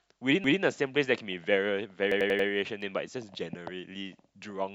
within the same place there can be varia~ variation but it's just generally Jurong